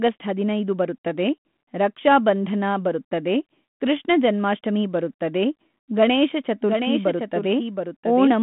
August ಹದಿನೈದು ಬರುತ್ತದೆ, ರಕ್ಷಾ ಬಂಧನ ಬರುತ್ತದೆ, ಕೃಷ್ಣ ಜನ್ಮಾಷ್ಟಮಿ ಬರುತ್ತದೆ, ಗಣೇಶಚತುರ್ಥಿ ಬರುತ್ತದೆ, ಓಣಂ